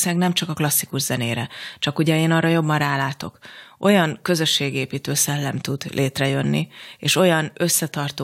valószínűleg nem csak a klasszikus zenére, csak ugye én arra jobban rálátok. Olyan közösségépítő szellem tud létrejönni, és olyan összetartó